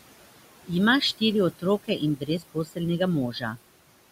Ima štiri otroke in brezposelnega moža.